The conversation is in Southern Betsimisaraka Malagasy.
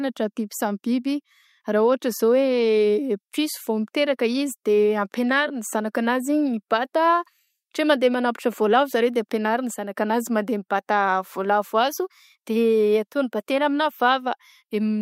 ny biby samy biby ra ôhatra zao hoe piso vao miteraka izy de ampenariny zanakan'azy igny mibata ohatra hoe manambotra vaolavo zareo de ampenariny zanakan'azy mandeha mibata vaolavo azo de ataony bategny aminà vava de